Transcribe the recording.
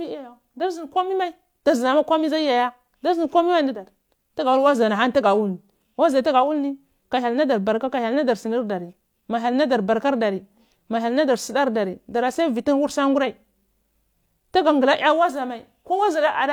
wa dar ɗi ndu komai wai ɗar ɗi ndu komai wai ɗar ndama komai yaya dar zundi komai mai n ɗu ɗar uhur ɗa ma hyel naday ma hyalnadar sudar dora sungu vuti ntun nheh akwi sangurai tuga nguzi ya wa ko waɗza